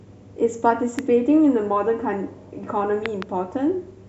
is participating in a modern economy important